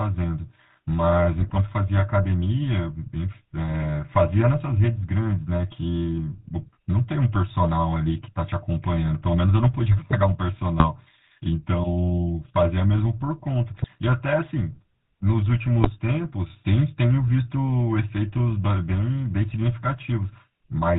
fazendo. Mas enquanto fazia academia, enf- é, fazia nessas redes grandes, né? Que o- não tem um personal ali que tá te acompanhando. Pelo menos eu não podia pagar um personal. Então, fazia mesmo por conta. E até assim, nos últimos tempos, tem, tenho visto efeitos ba- bem, bem significativos. Mas